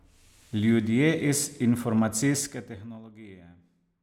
Ljudje iz informacijske tehnologije.